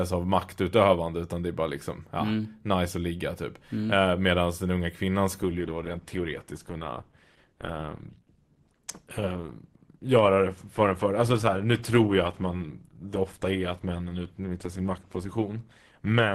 av maktutövande utan det är bara liksom ja, mm. nice att ligga typ. Mm. Eh, Medan den unga kvinnan skulle ju då rent teoretiskt kunna eh, eh göra det för en för... Alltså så här, nu tror jag att man, det ofta är att männen utnyttjar sin maktposition. Men